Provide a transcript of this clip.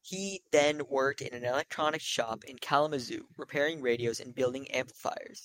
He then worked in an electronics shop in Kalamazoo, repairing radios and building amplifiers.